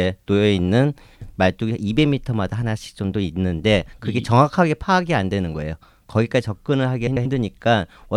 이제 놓여 있는 말뚝이 200m마다 하나씩 정도 있는데 그게 정확하게 파악이 안 되는 거예요. 거기까지 접근을 하기가 힘드니까